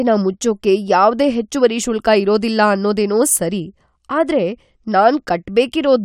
ಮುಚ್ಚೋಕೆ ಯಾವ್ದೇ ಹೆಚ್ಚುವರಿ ಶುಲ್ಕ ಇರೋದಿಲ್ಲ ಅನ್ನೋದೇನೋ ಸರಿ, ಆದ್ರೆ ನಾನ್‌ ಕಟ್ಬೇಕಿರೋ